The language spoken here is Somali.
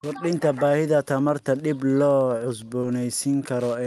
Kordhinta baahida tamarta dib loo cusboonaysiin karo